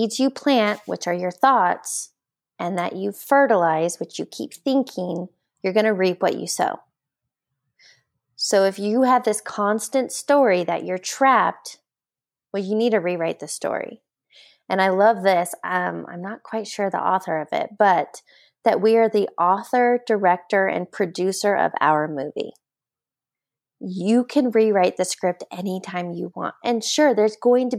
you plant, which are your thoughts, and that you fertilize, which you keep thinking, you're going to reap what you sow. So, if you have this constant story that you're trapped, well, you need to rewrite the story. And I love this. Um, I'm not quite sure the author of it, but that we are the author, director, and producer of our movie you can rewrite the script anytime you want. And sure, there's going to